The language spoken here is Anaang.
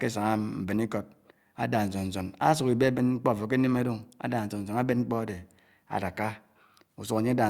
kè sángá mben ikot àdè nsòn nsòn, ásuk ábi bèbèn mkpò àfò ákè nimmè dè ò, ádá nsòn-nsòn ábèn mkpò ádè ádáká, usuhò ányè